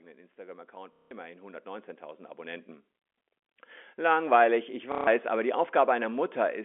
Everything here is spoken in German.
Instagram-Account immerhin 119.000 Abonnenten. Langweilig, ich weiß, aber die Aufgabe einer Mutter